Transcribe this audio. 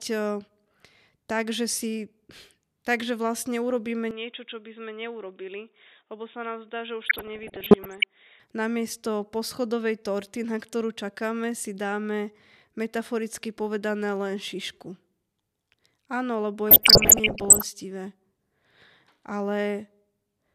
eh, tak, že si Takže vlastne urobíme niečo, čo by sme neurobili, lebo sa nám zdá, že už to nevydržíme. Namiesto poschodovej torty, na ktorú čakáme, si dáme metaforicky povedané len šišku. Áno, lebo je to menej bolestivé. Ale